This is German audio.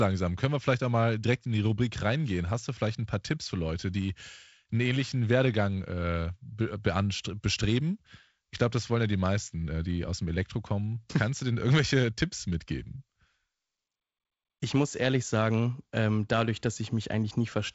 langsam. Können wir vielleicht auch mal direkt in die Rubrik reingehen? Hast du vielleicht ein paar Tipps für Leute, die einen ähnlichen Werdegang äh, bestreben? Ich glaube, das wollen ja die meisten, äh, die aus dem Elektro kommen. Kannst du denen irgendwelche Tipps mitgeben? Ich muss ehrlich sagen, ähm, dadurch, dass ich mich eigentlich nie verstellt